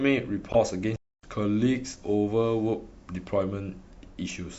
made reports against his colleagues over work deployment issues